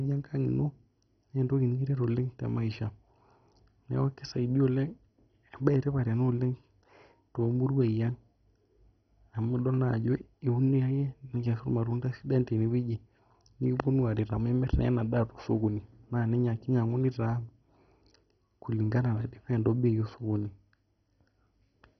enkang ino na entoki ina nikiret oleng temaisha kisaidia oleng embae etipat oleng tomuruai aang amu idol ajo iumia iyie nilo atum irmatunda sidan tenewueji nikiponu aret amu imir na enadaa tosokoni nakinyanguni taa obei osokoni.